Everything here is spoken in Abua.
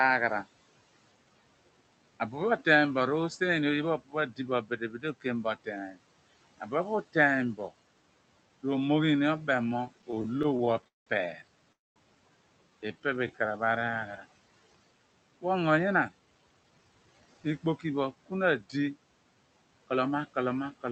araghara abuph oteeny bo r'oseeny oye pho adi bo buli, buli okem bo oteeny abuon pho u/teeny bo romighi ni obem mo ooloo opeev, ipe pho ikaraph araghara ku ongo nyina ikpoki pho ku na adi kolona koloma,